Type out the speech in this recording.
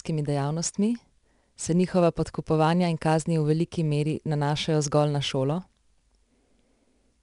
dejavnostmi, se njihova podkupovanja in kazni v veliki meri nanašajo zgolj na šolo?